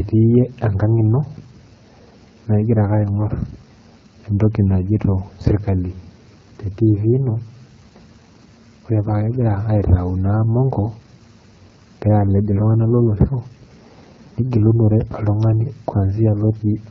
etii enkang' ino naigira ake aing'orr entoki najito sirkali le tifi ino ore paa kegira aitau naa imonko egira alej iltung'anak lolosho nigilunore oltung'ani kwanzia lotii